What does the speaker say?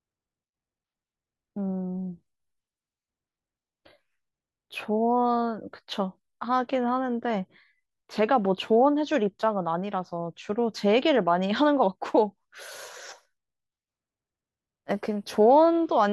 음, 조언, 그쵸. 하긴 하는데, 제가 뭐 조언해줄 입장은 아니라서 주로 제 얘기를 많이 하는 것 같고, 예, 그냥 조언도